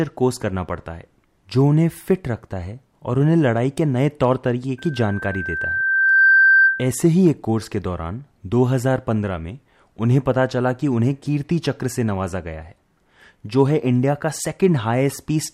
course करना पड़ता है जो उन्हें फिट रखता है और उन्हें लड़ाई के नए तौर तरीके की जानकारी देता है ऐसे ही एक कोर्स के दौरान 2015 में उन्हें पता चला कि उन्हें कीर्ति चक्र से नवाजा गया है जो है इंडिया का सेकेंड हाईएस्ट पीस